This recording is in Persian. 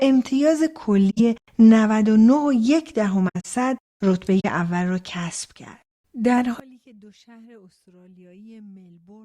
امتیاز کلی 99.1 دهم از صد رتبه اول را کسب کرد. در حالی که دو شهر استرالیایی ملبورن